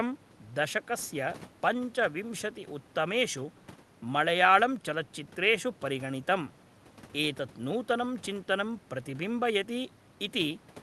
दशकस्य पञ्चविंशति उत्तमेषु मळयालम्चलच्चित्रेषु परिगणितं, एतत् नूतनं चिन्तनं प्रतिबिम्बयति इति